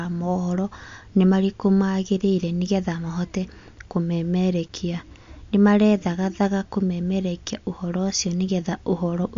mohoro nĩmarĩkũ magĩrĩire nĩgetha mahote kũmemerekia. Nĩmarethagathaga kũmemerekia ũhoro ũcio nĩgetha ũhoro